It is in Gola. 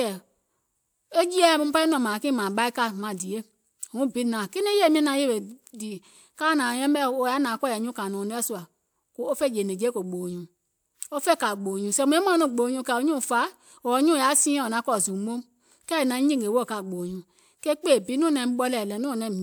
kinɛiŋ yèye miɔ̀ŋ nȧŋ yèwè dìì kauŋ nȧaŋ yɛmɛ̀ wò yaȧ kɔ̀ɔ̀yɛ̀ nyuùŋ kȧìnùuŋ nɛ̀ sùȧ, wo fè jè nɛ̀ŋje kò gbòò nyùùŋ, wo fè kȧ gbòò nyùùŋ, sèèùm yɛmɛ̀uŋ nɔŋ gbòò nyùùŋ, kɛ̀ nyùùŋ fȧ, ɔ̀ɔ̀ nyùùŋ yaȧ siinyɛŋ naŋ kɔ̀ zuumouŋ, kɛɛ è naŋ nyìngè wèè wo kȧ gbòò nyùùŋ, ke kpèè bi nɔŋ naim ɓɔlɛ̀ɛ̀ nȧȧŋ nɔŋ wò naim